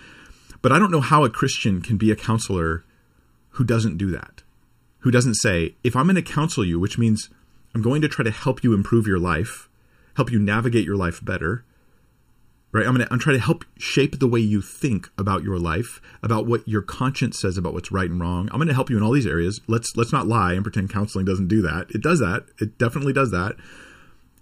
But I don't know how a Christian can be a counselor who doesn't do that, who doesn't say, if I'm going to counsel you, which means I'm going to try to help you improve your life, help you navigate your life better, right i'm going to i'm trying to help shape the way you think about your life about what your conscience says about what's right and wrong i'm going to help you in all these areas let's let's not lie and pretend counseling doesn't do that it does that it definitely does that